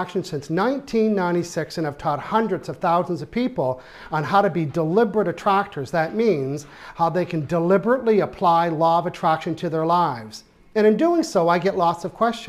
since 1996, and have taught hundreds of thousands of people on how to be deliberate attractors. That means how they can deliberately apply Law of Attraction to their lives. And in doing so, I get lots of questions.